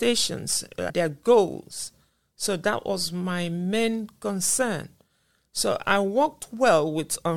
expectations, uh, their goals. So that was my main concern. So I worked well with